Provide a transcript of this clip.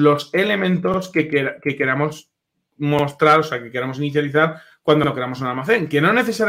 los elementos que, queramos mostrar, o sea, que queramos inicializar cuando creamos un almacén, que no